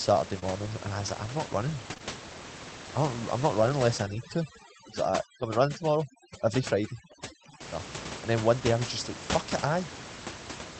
Saturday morning, and I was like, I'm not running. I am not running unless I need to. He's like, "Coming running tomorrow every Friday. No. And then one day I was just like, fuck it, I.